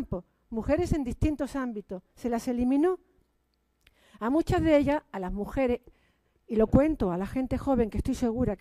mujeres en distintos ámbitos, se las eliminó. A muchas de ellas, a las mujeres, y lo cuento a la gente joven que estoy segura que